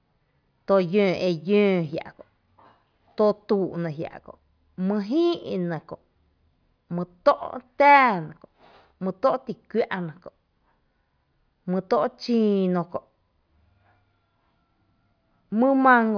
too yǿǿ e yǿǿ jia’ kö’, too tuu’ nɇ jia’ kö’, mý jïï’ nɇ kö’, mý tó’ tⱥⱥ nɇ kö’. my tó’ tii kuⱥ’ nɇ kö’, mý tó’ chíino kö’, mý máango